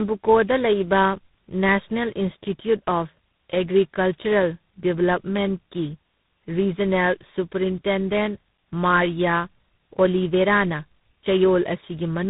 ꯄꯅꯥꯝꯕꯨꯀꯣꯗ ꯂꯩꯕ national institute of agricultural ꯗꯦꯕꯂꯞꯃꯦꯟꯠꯀꯤ regional superintendent Maria ꯑꯣꯂꯤꯚꯦꯔꯥꯅ ꯆꯌꯣꯜ ꯑꯁꯤꯒꯤ